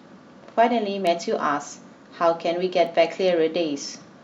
finally Matthew asks how can we get back clearer days